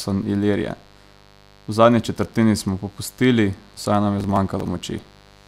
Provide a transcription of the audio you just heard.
Ilirije: "V zadnji četrtini smo popustili, saj nam je zmanjkalo moči.